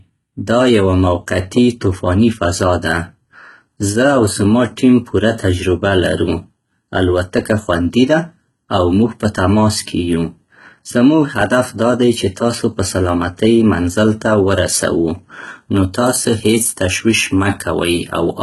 دا یوه موقتي طوفاني فضا ده. زه او زما ټیم پوره تجربه لرو. الوتکه خوندي ده او موږ په تماس کې یو. زموږ هدف دا دی چې تاسو په سلامتۍ منزل ته ورسوو. نو تاسې هېڅ تشويش مه کوئ او